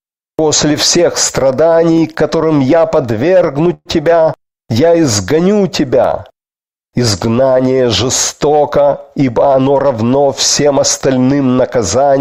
После всех страданий, которым я подвергну тебя, я изгоню тебя. Изгнание жестоко, ибо оно равно всем остальным наказаниям